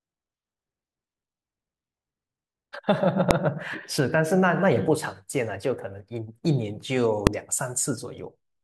是，但是那那也不常见啊，就可能一一年就两三次左右。